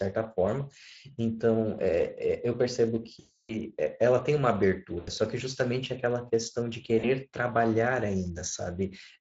certa forma. Então, é, é, eu percebo que é, ela tem uma abertura, só que justamente aquela questão de querer trabalhar ainda, sabe?